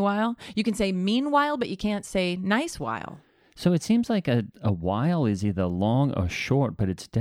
while. You can say meanwhile, but you can't say nice while. So it seems like a, a while is either long or short, but it's